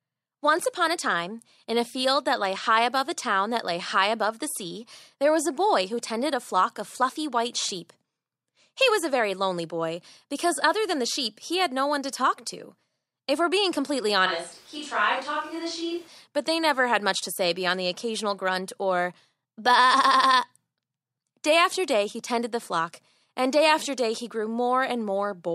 once upon a time, in a field that lay high above a town that lay high above the sea, there was a boy who tended a flock of fluffy white sheep. He was a very lonely boy, because other than the sheep, he had no one to talk to. If we're being completely honest, he tried talking to the sheep, but they never had much to say beyond the occasional grunt or bah. Day after day, he tended the flock, and day after day, he grew more and more